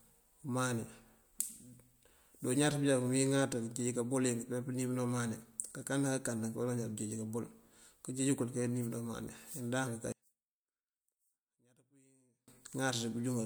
umani. Ajoon ñaţ pëëjá këwín ŋáat nëënjeej pëbol yink pëyá kaníib umani, kákanda kákanda këruja nu jeej kabol, këëjeej kël keníibëna umani. Ndank kay añaţ pëëwín ŋáaţ dí bëënjúŋar